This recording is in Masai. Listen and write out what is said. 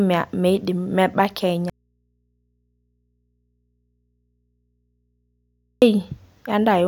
meidim mebaiki ainyiang'u, edaa